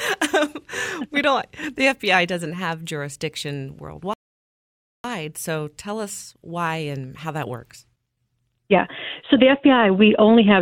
we don't, the FBI doesn't have jurisdiction worldwide. So tell us why and how that works. Yeah. So the FBI, we only have